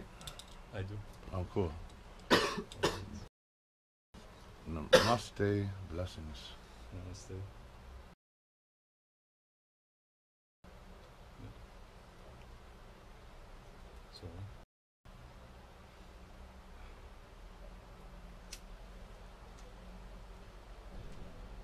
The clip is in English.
I do. Oh, cool. Namaste, blessings. Namaste. Yeah. So.